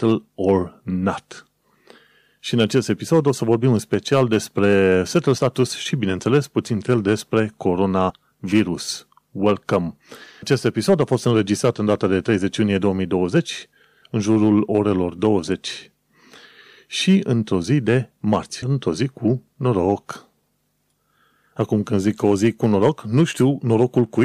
or not. Și în acest episod o să vorbim în special despre settle status și, bineînțeles, puțin fel despre coronavirus. Welcome! Acest episod a fost înregistrat în data de 30 iunie 2020, în jurul orelor 20 și într-o zi de marți, într-o zi cu noroc. Acum când zic că o zi cu noroc, nu știu norocul cui,